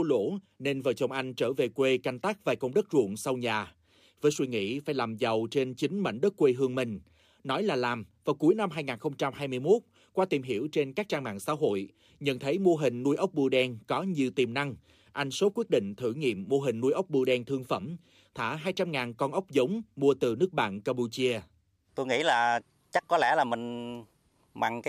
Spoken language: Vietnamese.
lỗ nên vợ chồng anh trở về quê canh tác vài công đất ruộng sau nhà. Với suy nghĩ phải làm giàu trên chính mảnh đất quê hương mình, nói là làm, vào cuối năm 2021, qua tìm hiểu trên các trang mạng xã hội, nhận thấy mô hình nuôi ốc bươu đen có nhiều tiềm năng. Anh số quyết định thử nghiệm mô hình nuôi ốc bươu đen thương phẩm, thả 200.000 con ốc giống mua từ nước bạn Campuchia. Tôi nghĩ là chắc có lẽ là mình bằng cái